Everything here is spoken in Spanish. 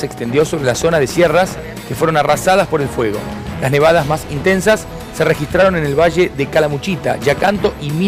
extendió sobre la zona de sierras que fueron arrasadas por el fuego. Las nevadas más intensas se registraron en el valle de Calamuchita, Yacanto y Mina